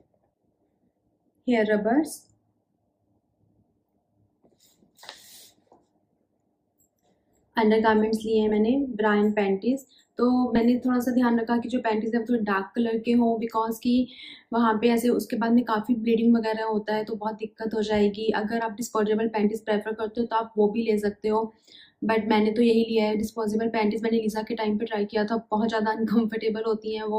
hair rubbers undergarments लिए हैं मैंने ब्रायन पैंटीज़ तो मैंने थोड़ा सा ध्यान रखा कि जो पैंटीज़ हैं वो थोड़े डार्क कलर के हों बिकॉज कि वहाँ पे ऐसे उसके बाद में काफ़ी ब्लीडिंग वगैरह होता है तो बहुत दिक्कत हो जाएगी अगर आप डिस्पोजेबल पैंटीज़ प्रेफर करते हो तो आप वो भी ले सकते हो बट मैंने तो यही लिया है डिस्पोजेबल पैंटीज़ मैंने लीज़ा के टाइम पर ट्राई किया था बहुत ज़्यादा अनकम्फर्टेबल होती हैं वो